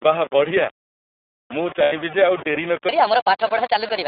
ବାଃ, ବଢ଼ିଆ! ମୁଁ ଚାହିଁବି ଯେ ଆଉ ଡେରି ନକରି ଆମର ପାଠପଢ଼ା ଚାଲୁ କରିବା